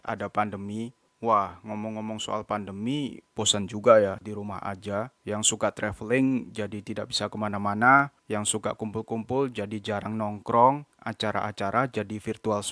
ada pandemi. Wah, ngomong-ngomong soal pandemi, bosan juga ya di rumah aja. Yang suka traveling jadi tidak bisa kemana-mana, yang suka kumpul-kumpul jadi jarang nongkrong, acara-acara jadi virtual